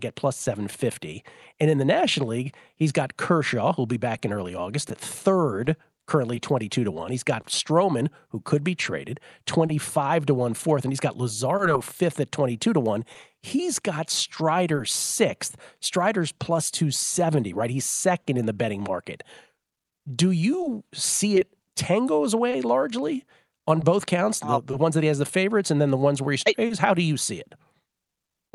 at plus 750. And in the National League, he's got Kershaw, who'll be back in early August, at third, currently 22 to 1. He's got Stroman, who could be traded, 25 to 1 fourth, and he's got Luzardo fifth at 22 to 1. He's got Strider sixth. Strider's plus 270, right? He's second in the betting market. Do you see it tango's away largely? on both counts, the, oh. the ones that he has the favorites and then the ones where he strays? How do you see it?